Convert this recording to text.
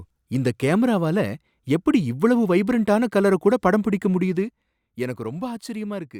இந்த கேமராவால எப்படி இவ்வளவு வைபரன்ட்டான கலர கூட படம் பிடிக்க முடியுது, எனக்கு ரொம்ப ஆச்சரியமா இருக்கு!